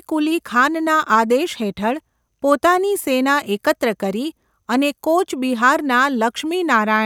કુલી ખાનના આદેશ હેઠળ પોતાની સેના એકત્ર કરી અને કોચ બિહારના લક્ષ્મી નારાયણ